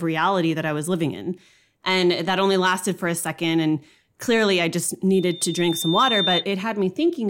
reality that I was living in. And that only lasted for a second and clearly I just needed to drink some water, but it had me thinking